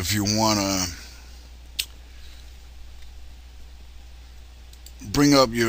if you want to bring up